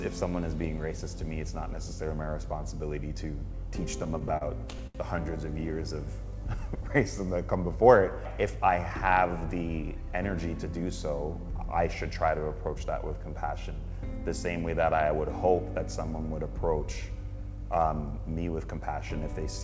if someone is being racist to me, it's not necessarily my responsibility to teach them about the hundreds of years of race than that come before it. If I have the energy to do so, I should try to approach that with compassion, the same way that I would hope that someone would approach um, me with compassion if they see